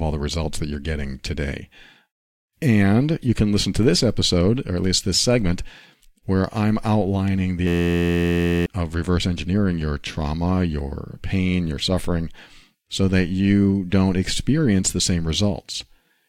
all the results that you're getting today. And you can listen to this episode, or at least this segment, where I'm outlining the of reverse engineering your trauma, your pain, your suffering, so that you don't experience the same results.